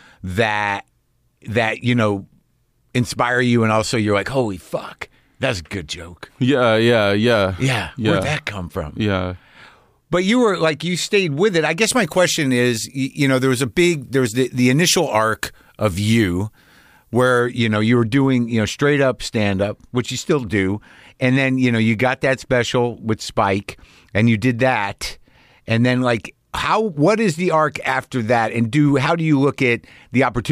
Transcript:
that that you know inspire you, and also you're like, holy fuck, that's a good joke. Yeah, yeah, yeah, yeah. yeah. Where'd that come from? Yeah. But you were like you stayed with it. I guess my question is, you, you know, there was a big, there was the, the initial arc of you, where you know you were doing you know straight up stand up, which you still do, and then you know you got that special with Spike, and you did that, and then like how what is the arc after that and do how do you look at the opportunities